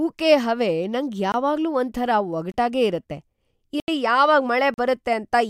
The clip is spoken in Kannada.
ಯು.ಕೆ. ಹವೆ ನಂಗ್ ಯಾವಾಗ್ಲೂ ಒಂಥರ ಒಗಟಾಗೇ ಇರತ್ತೆ. ಇಲ್ಲಿ ಯಾವಾಗ್ ಮಳೆ ಬರುತ್ತೆ ಅಂತ